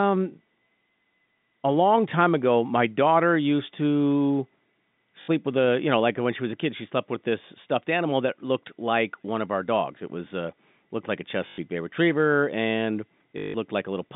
um, a long time ago, my daughter used to sleep with a you know like when she was a kid she slept with this stuffed animal that looked like one of our dogs it was uh, looked like a chesapeake bay retriever and it looked like a little